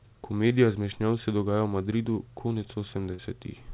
Komedija zmešnjav se dogaja v Madridu konec osemdesetih.